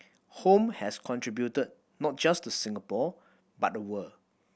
home has contributed not just to Singapore but the world